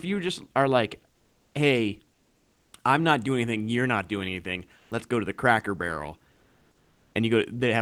you just are like, hey, I'm not doing anything, you're not doing anything. Let's go to the Cracker Barrel, and you go. They have